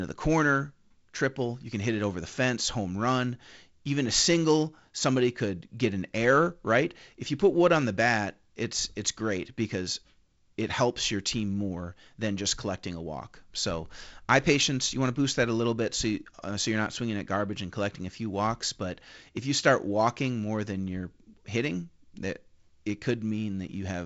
the corner, triple. You can hit it over the fence, home run even a single, somebody could get an error, right? If you put wood on the bat, it's it's great because it helps your team more than just collecting a walk. So, eye patience, you want to boost that a little bit so you, uh, so you're not swinging at garbage and collecting a few walks, but if you start walking more than you're hitting, that it could mean that you have